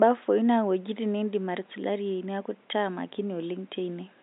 mbafui naa wuejitin nindim atusulariyie neeku taa makini oleng' teine.